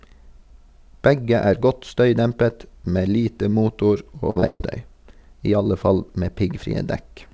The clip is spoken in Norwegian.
Begge er godt støydempet, med lite motor- og veistøy (i alle fall med piggfrie dekk).